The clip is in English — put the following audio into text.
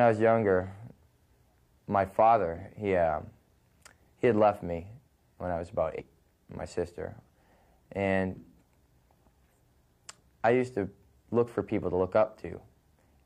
I was younger, my father, he, uh, he had left me when I was about my sister. And I used to look for people to look up to.